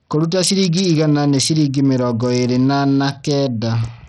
Kũruta ciringi igana nĩ ciringi mĩrongo ĩrĩ na na kenda